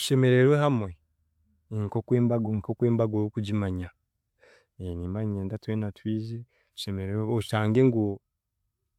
tushemererwe hamwe nk'okwe embaga nk'okwe embaga orikugimanya, nimba niinyenda twena twije tushemererwe oshange ngu